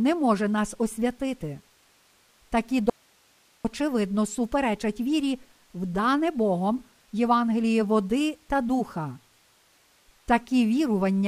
не може нас освятити. Такі очевидно, суперечать вірі, вдане Богом Євангеліє води та духа. Такі вірування